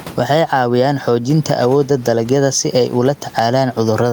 Waxay caawiyaan xoojinta awoodda dalagyada si ay ula tacaalaan cudurrada.